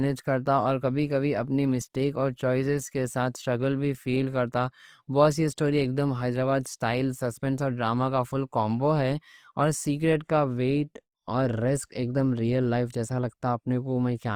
مینج کرتا، اور کبھی کبھی اپنی مسٹیک اور چوائسز کے ساتھ سٹرگل بھی فیل کرتا۔ بہت سی سٹوری اگدم حیدرآباد اسٹائل سسپنس اور ڈراما کا فل کومبو ہے، اور سیکرٹ کا ویٹ اور رسک اگدم ریل لائف جیسا لگتا اپنے کو۔ میں کیا